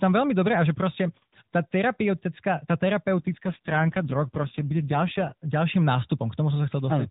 to tam veľmi dobré a že proste tá terapeutická, tá terapeutická stránka stránka drog proste bude ďalšia, ďalším nástupom. K tomu som sa chcel dostať ano.